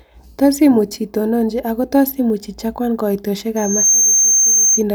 Tos' imuuch itononji ago' tos' imuuch ichakwan kaitosiekap masakisiek chegisindonis